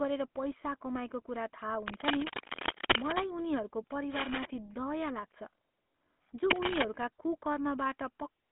गरेर पैसा कमाएको कुरा थाहा हुन्छ नि, मलाई उनीहरूको परिवारमाथि दया लाग्छ, जो उनीहरूका कुकर्मबाट पक्कै